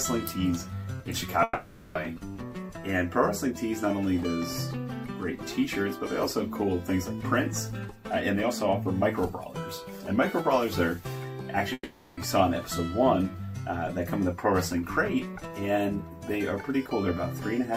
Wrestling Tees in Chicago, Illinois. And Pro Wrestling Tees not only does great t-shirts, but they also have cool things like prints, uh, and they also offer micro brawlers. And micro brawlers are action you saw in episode one uh, that come in the Pro Wrestling crate, and they are pretty cool. They're about three and a half